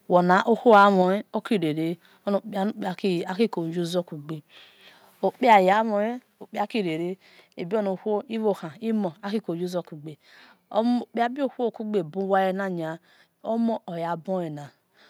onowho avn okirere akieo use e kuga okpi-kpa akiarn okpi-kpa kierere obinuho ivann imo akieousezuga okpi-kpa biuho uga bieuwa enana omo eabibina